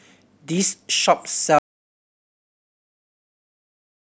this shop sell